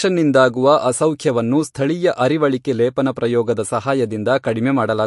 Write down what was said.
ಇಂಜೆಕ್ಷನ್ನಿಂದಾಗುವ ಅಸೌಖ್ಯವನ್ನು ಸ್ಥಳೀಯ ಅರಿವಳಿಕೆ ಲೇಪನ ಪ್ರಯೋಗದ ಸಹಾಯದಿಂದ ಕಡಿಮೆ